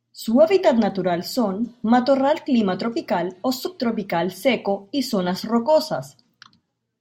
Su hábitat natural son: matorral clima tropical o subtropical seco y zonas rocosas.